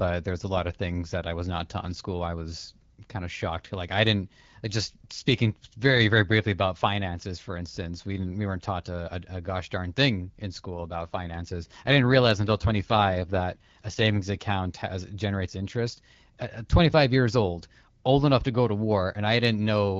but there's a lot of things that I was not taught in school. I was kind of shocked. Like I didn't like just speaking very very briefly about finances, for instance. We didn't we weren't taught a, a, a, gosh darn thing in school about finances. I didn't realize until 25 that a savings account has generates interest, uh, 25 years old, old enough to go to war, and I didn't know